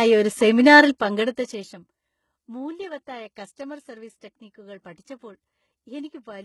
ആയ ഒരു സെമിനാറിൽ പങ്കെടുത്ത ശേഷം, മൂല്യവത്തായ കസ്റ്റമർ സർവീസ് ടെക്നിക്കുകൾ പഠിച്ചപ്പോൾ എനിക്ക് വലിയ